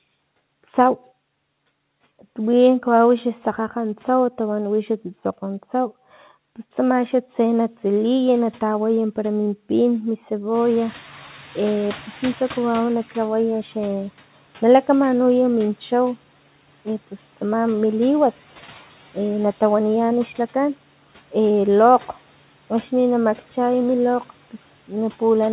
tsau win kawawi xa sakgakg tsau wi xa tsutsokgo tsau pus tsama xan tse na tsiliy i nataway para min pin mi cebolla e pus nuntsa kawau natlaway e nalakamanuy min chau i pus tsama mi liwat e natawaniyan xlakan e lokg axni na makchay mi lokg pus pulanan